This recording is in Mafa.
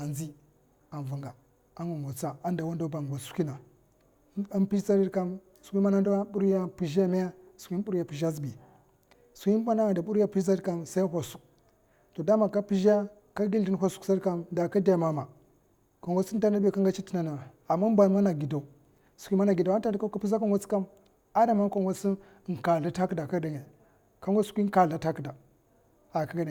anzi a vanga a nga gwatsa a ndawa ndawaba gwats skwina in pizhsa gactkam skwi mama pirya pizha zibi skwi mana da pirya pizh sakam sai kwasak to daman ka pizha kagi kwasak satkam ta kade mama ka gwats tinanabi ka gwatsa'a, tinana amma imba mana gidaw skwi mana gidaw a tanta kam ara man ka gwats skwi indi man in kasida tihad a gada